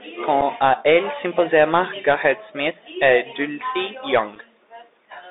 quant à elle s'imposer Margaret Smith et Dulcie Young.